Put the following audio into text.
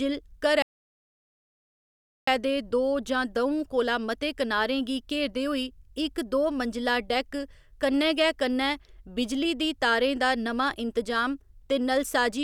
घरै दे दो जां द'ऊं कोला मते किनारें गी घेरदे होई इक दो मंजिला डैक्क, कन्नै गै कन्नै बिजली दी तारें दा नमां इंतजाम ते नलसाजी